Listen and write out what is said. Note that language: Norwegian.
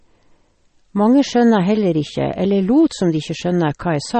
Mange skjønte heller ikke, eller lot som de ikke skjønte, hva jeg sa.